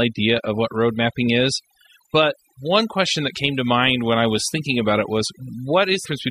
idea of what road mapping is, but one question that came to mind when I was thinking about it was what is difference